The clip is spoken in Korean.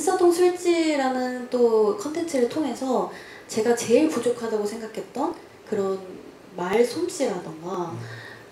인싸동 술지라는 또 컨텐츠를 통해서 제가 제일 부족하다고 생각했던 그런 말 솜씨라던가 음.